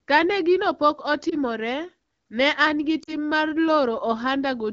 kane gino pok otimore, ne an gi tim mar loro ohanda